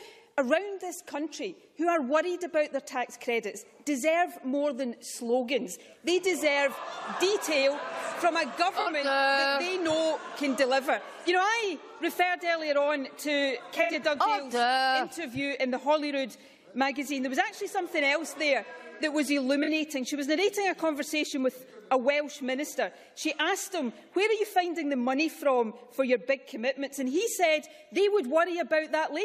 around this country who are worried about their tax credits deserve more than slogans. They deserve detail from a government Order. that they know can deliver. You know, I referred earlier on to Kezia Dugdale's Order. interview in the Holyrood magazine. There was actually something else there that was illuminating. She was narrating a conversation with a Welsh minister. She asked him, where are you finding the money from for your big commitments? And he said they would worry about that